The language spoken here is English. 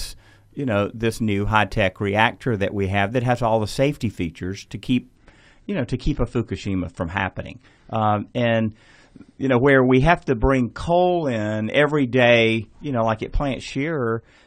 you know, this new high-tech reactor that we have that has all the safety features to keep, you know, to keep a Fukushima from happening? Um, and you know, where we have to bring coal in every day, you know, like at Plant Scherer,